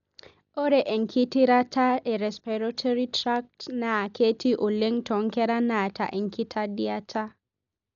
ore engitirata e respiratory tract na ketii oleng tonkera naata enkitandiata.